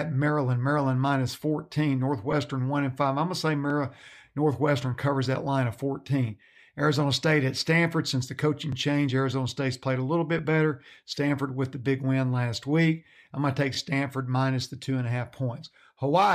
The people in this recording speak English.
Maryland, Maryland minus 14, Northwestern 1 and 5. I'm going to say Maryland, Northwestern covers that line of 14. Arizona State at Stanford. Since the coaching change, Arizona State's played a little bit better. Stanford with the big win last week. I'm going to take Stanford minus the two and a half points. Hawaii